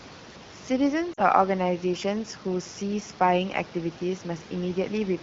citizens or organisations who see spying activities must immediately